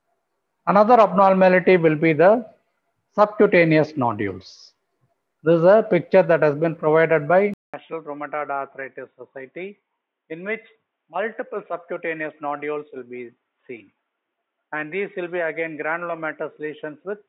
Another abnormality will be the subcutaneous nodules. This is a picture that has been provided by National Rheumatoid Arthritis Society in which multiple subcutaneous nodules will be seen. And these will be again granulomatous lesions with